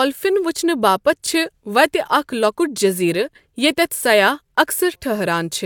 Dolphin وٕچھنہٕ باپتھ چھِ وَتہِ اکھ لۄکٹ جزیرٕ، ییٚتٮ۪تھ سیاح اکثر ٹھٕہران چھ۔